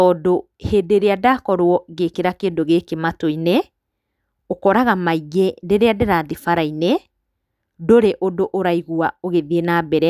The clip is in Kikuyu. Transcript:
tondũ, hĩndĩ ĩrĩa ndakorwo ngĩkĩra kĩndũ gĩkĩ matũ-inĩ, ũkoraga maingĩ rĩrĩa ndĩrathiĩ bara-inĩ, ndũrĩ ũndũ ũraigua ũgĩthiĩ na mbere,